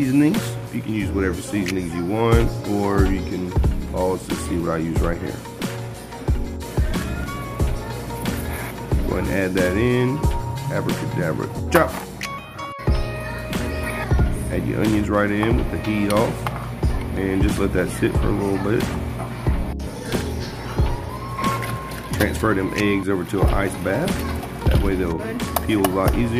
seasonings. You can use whatever seasonings you want or you can also see what I use right here. Go and add that in. Abracadabra. Chop! Add your onions right in with the heat off. And just let that sit for a little bit. Transfer them eggs over to an ice bath. That way they'll peel a lot easier.